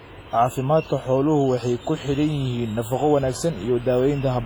Caafimaadka xooluhu waxay ku xidhan yihiin nafaqo wanaagsan iyo daawaynta